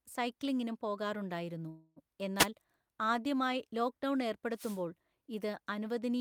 സൈക്ലിംഗിനും പോകാറുണ്ടായിരുന്നു, എന്നാൽ ആദ്യമായി ലോക്ക്ഡൗൺ ഏർപ്പെടുത്തുമ്പോൾ ഇത് അനുവദനീയം